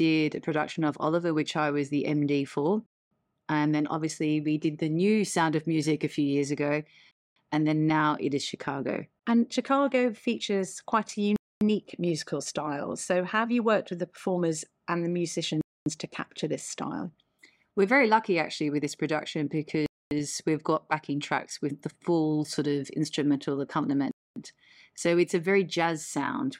did a production of Oliver, which I was the MD for. And then obviously, we did the new Sound of Music a few years ago, and then now it is Chicago. And Chicago features quite a unique musical style. So, have you worked with the performers and the musicians to capture this style? We're very lucky actually with this production because we've got backing tracks with the full sort of instrumental accompaniment. So it's a very jazz sound,